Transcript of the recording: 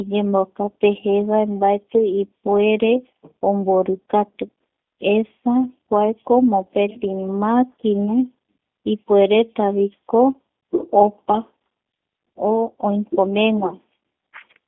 iyembokate jevae mbaeti ipuere omborikatu esa kuako mopeti máquina ipueretaviko opa o oikomegua